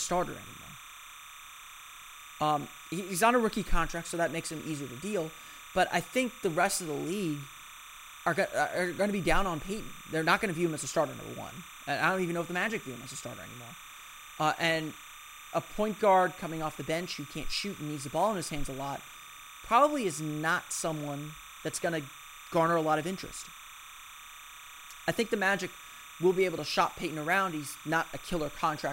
starter anymore. Um, he's on a rookie contract, so that makes him easier to deal. But I think the rest of the league are, are going to be down on Payton. They're not going to view him as a starter, number one. And I don't even know if the Magic view him as a starter anymore. Uh, and a point guard coming off the bench who can't shoot and needs the ball in his hands a lot probably is not someone that's going to garner a lot of interest. I think the Magic will be able to shop Payton around. He's not a killer contract